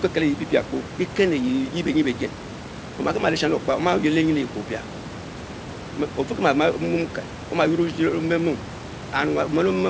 okekel epie pie-ya kpo, kan le yeh beh nyin begin, omakie man lezhani oкрa omaa oyedi lee nym the kpo opia, ofieki mama leome mom and oborle ome